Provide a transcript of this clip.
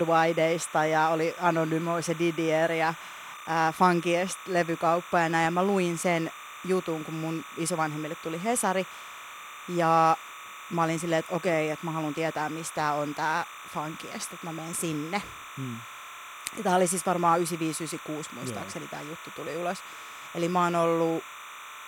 Worldwideista ja oli Anonymoise Didier ja äh, Funkiest levykauppa ja näin. Ja mä luin sen jutun, kun mun isovanhemmille tuli Hesari. Ja mä olin silleen, että okei, että mä haluan tietää, mistä on tämä Funkiest, että mä menen sinne. Mm. Ja tämä oli siis varmaan 95-96 muistaakseni Joo. tämä juttu tuli ulos. Eli mä oon ollut